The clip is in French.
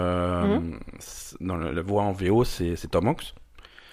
mm. dans la, voix en VO, c'est Tom Hanks.